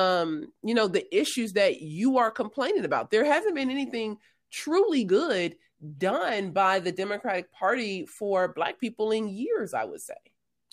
um you know the issues that you are complaining about there hasn't been anything truly good done by the democratic party for black people in years i would say